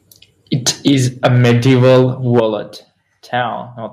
It is a medieval walled town